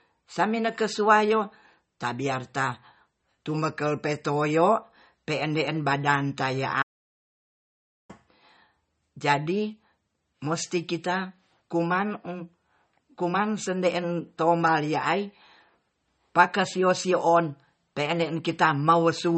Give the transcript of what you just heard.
samina kesuwayo taniarta tumbeke petoyo pe'en de'en badan tai'ai jadi musti kita kuman sende'en tomba li'ai pakesio-sio'on pe'ende kita mausurumai